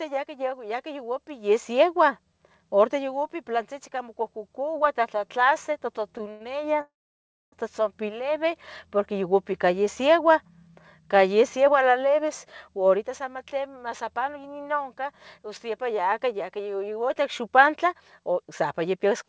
yacah ya ya opa sieuah, horita ya opa pilantzitzin mocohcocuah tlahtlatlasih, tlatutunia, tlatzompilebi porque ya opa yacah yasieua cah yasieua lalibis, horita masantlen masapano ino noncah ustepa yacah yacah oita ocsipa yoncah xupantla sapa ya peuas